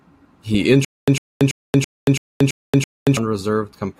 He unreserved